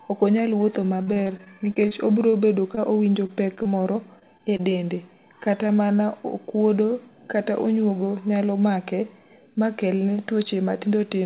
ok onyal wuotho maber, nikech obiro bedo ka owinjo pek moro e dende. Kata mana okwodo, kata onywogo nyalo make, ma kelne twoche matindo tindo